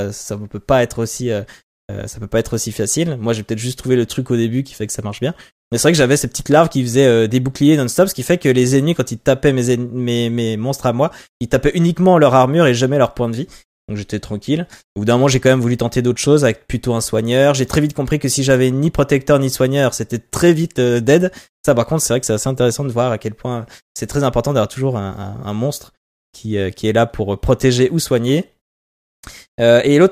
ne peut pas être aussi euh, ça peut pas être aussi facile. Moi, j'ai peut-être juste trouvé le truc au début qui fait que ça marche bien. Mais c'est vrai que j'avais ces petites larves qui faisaient euh, des boucliers non-stop, ce qui fait que les ennemis, quand ils tapaient mes, mes, mes, monstres à moi, ils tapaient uniquement leur armure et jamais leur point de vie. Donc j'étais tranquille. Au bout d'un moment, j'ai quand même voulu tenter d'autres choses avec plutôt un soigneur. J'ai très vite compris que si j'avais ni protecteur ni soigneur, c'était très vite euh, dead. Ça, par contre, c'est vrai que c'est assez intéressant de voir à quel point c'est très important d'avoir toujours un, un monstre qui, qui est là pour protéger ou soigner euh, et l'autre